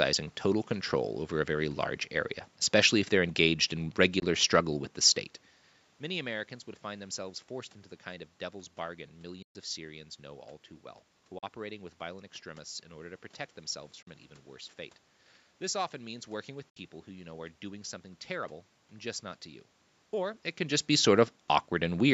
total control over a very large area, especially if they're engaged in regular struggle with the state. Many Americans would find themselves forced into the kind of devil's bargain millions of Syrians know all too well, cooperating with violent extremists in order to protect themselves from an even worse fate. This often means working with people who you know are doing something terrible, just not to you or it can just be sort of awkward and weird.